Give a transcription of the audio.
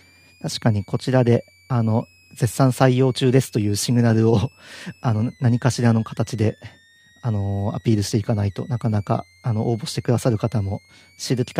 確かにこちらであの絶賛採用中ですというシグナルを あの何かしらの形であのアピールしていかないとなかなかあの応募してくださる方も知る機